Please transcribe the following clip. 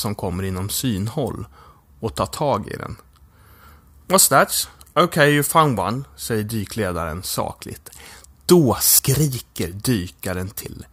som kommer inom synhåll och tar tag i den. What's that? Okay, you found one, säger dykledaren sakligt. Då skriker dykaren till,